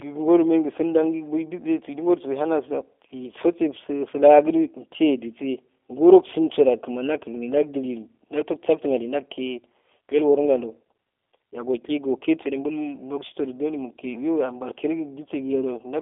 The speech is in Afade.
koro mengi sin dangi laijitse sobaijigorsiso lhan nan josso isose jusisi lakoju te idise goro sunso ja kamani nakiginni jaljiliju jagokosat tin ali jakire ke iworunjanjo ya guji go kesoeh barbogshiso ju joemikke yo ambarkerogi jise jido